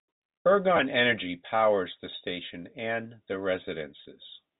Ergon Energy powers the station and the residences.